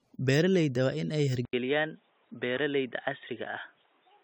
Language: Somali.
Beeralayda waa in ay hirgeliyaan beeralayda casriga ah.